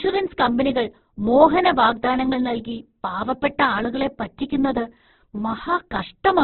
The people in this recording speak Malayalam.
ഇന്‍ഷുറന്‍സ് കമ്പനികള്‍ മോഹന വാഗ്ദാനങ്ങള്‍ നല്‍കി പാവപ്പെട്ട ആളുകളെ പറ്റിക്കുന്നത് മഹാകഷ്ടമാണ്.